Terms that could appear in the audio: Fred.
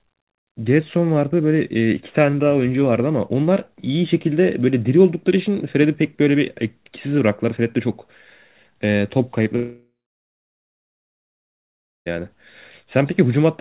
Gedson vardı böyle e, iki tane daha oyuncu vardı ama onlar iyi şekilde böyle diri oldukları için Fred'i pek böyle bir etkisiz bıraktılar. Fred de çok e, top kayıpları yani. Sen peki hücum hattına